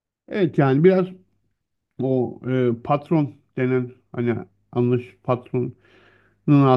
Evet yani biraz o e, patron denen hani anlaş patronun